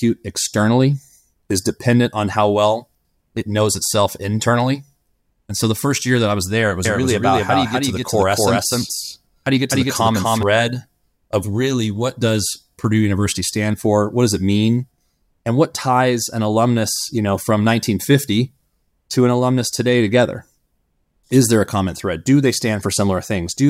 externally is dependent on how well it knows itself internally. And so the first year that I was there, it was really about how do you get to the core essence? How do you get to the common thread of really what does Purdue University stand for? What does it mean? And what ties an alumnus, you know, from 1950 to an alumnus today together? Is there a common thread? Do they stand for similar things? Do